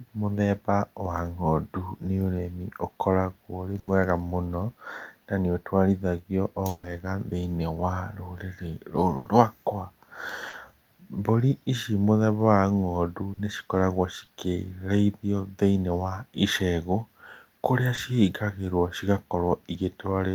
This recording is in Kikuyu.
mũtheba wa ngondũ, nĩ ũrĩmi ũkoragwo wĩ mwega mũno, na nĩ ũtwarithagio wega thĩinie wa rũrĩrĩ rwakwa. Mbũri ici mũtheba wa ngondũ nĩ cĩkoragwo cĩkĩrĩithio thĩinie wa icegũ, kũrĩa cihingagĩrwo cigakorwo igĩtwarĩrwo